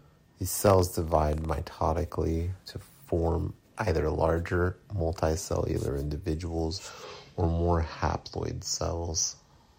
These cells divide mitotically to form either larger, multicellular individuals, or more haploid cells.